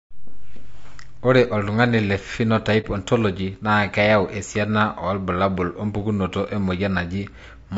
Ore oltungani le Phenotype Ontology na keyau esiana olbulabul opukunoto emoyian naaji